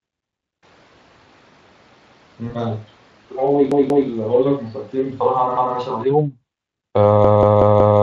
ماشي. اول هقول لك نصيحتين بصراحه انا ماشي عليهم آه